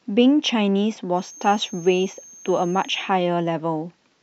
being Chinese was thus raised to A much higher level